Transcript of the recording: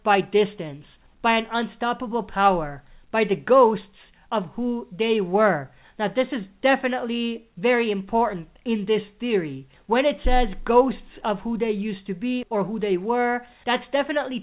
by distance by an unstoppable power, by the ghosts of who they were. Now, this is definitely very important in this theory. When it says ghosts of who they used to be or who they were, that's definitely